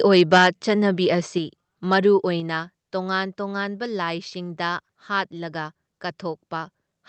ꯑꯣꯏꯕ ꯆꯠꯅꯕꯤ ꯑꯁꯤ ꯃꯔꯨꯑꯣꯏꯅ ꯇꯣꯉꯥꯟ ꯇꯣꯉꯥꯟꯕ ꯂꯥꯏꯁꯤꯡꯗ ꯍꯥꯠꯂꯒ ꯀꯠꯊꯣꯛꯄ,